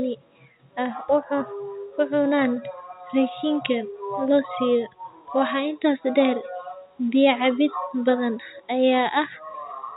ucunan rashinka losiyo waxaa intas deer biya cabiid badan aya ah